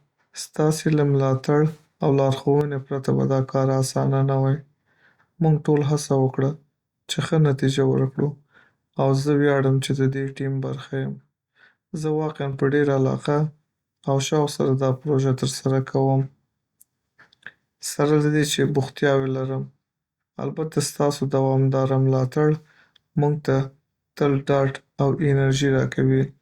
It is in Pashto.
ستاسې له ملاتړ او لارښوونې پرته به دا کار اسانه نه وای. موږ ټول هڅه وکړه چې ښه نتیجه ورکړو، او زه ویاړم چې د دې ټیم برخه یم. زه واقعاً په ډېره علاقه او شوق سره دا پروژه ترسره کوم، سره له دې چې بوختیاوې لرم. البته، ستاسو دوامداره ملاتړ موږ ته تل ډاډ او انرژي راکوي.